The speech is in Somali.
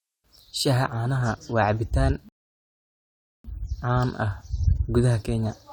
Shaaha caanaha waa cabitaan caan ah gudaha Kenya.